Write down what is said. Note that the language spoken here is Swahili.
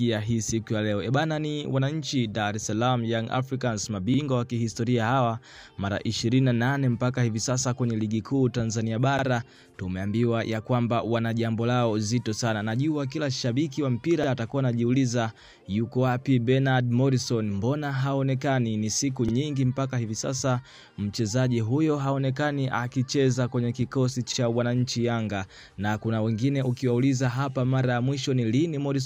hii siku ya leo. Ebana, ni wananchi Dar es Salaam Young Africans, mabingwa wa kihistoria hawa mara 28 mpaka hivi sasa kwenye ligi kuu Tanzania bara. Tumeambiwa ya kwamba wana jambo lao zito sana. Najua kila shabiki wa mpira atakuwa anajiuliza yuko wapi Bernard Morrison, mbona haonekani? Ni siku nyingi mpaka hivi sasa mchezaji huyo haonekani akicheza kwenye kikosi cha wananchi Yanga, na kuna wengine ukiwauliza hapa mara ya mwisho ni lini Morrison